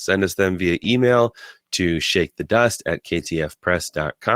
Send us them via email, to shake the dust at ktfpress.com.